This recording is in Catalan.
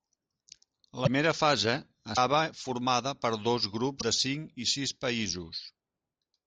La primera fase estava formada per dos grups de cinc i sis països.